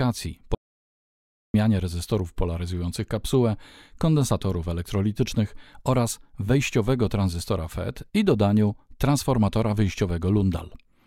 wymianie rezystorów polaryzujących kapsułę, kondensatorów elektrolitycznych oraz wejściowego tranzystora FET i dodaniu transformatora wyjściowego Lundal.